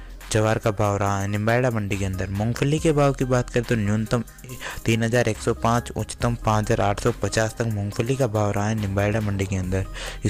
जवार का भाव रहा निम्बाड़ा मंडी के अंदर मूंगफली के भाव की बात करें तो न्यूनतम 3105 उच्चतम 5850 तक मूंगफली का भाव रहा है निम्बाड़ा मंडी के अंदर